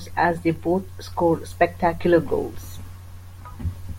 as they both scored spectacular goals.